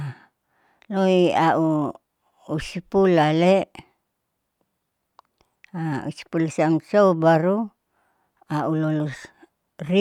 loi au usipulale usipulaamsou baru au lolos